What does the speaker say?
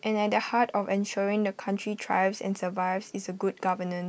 and at the heart of ensuring the country thrives and survives is A good governance